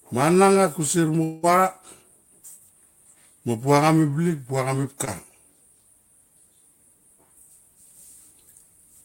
mana nga kusier mo va, mo puanga mo blik mo puanga mepka.